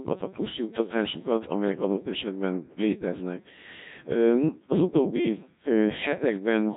azokat a plusz juttatásokat, amelyek adott esetben léteznek. Az utóbbi hetekben,